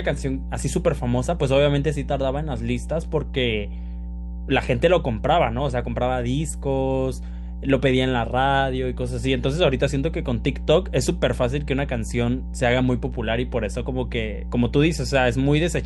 canción así súper famosa, pues obviamente sí tardaba en las listas porque la gente lo compraba, ¿no? O sea, compraba discos, lo pedía en la radio y cosas así. Entonces ahorita siento que con TikTok es súper fácil que una canción se haga muy popular y por eso como que, como tú dices, o sea, es muy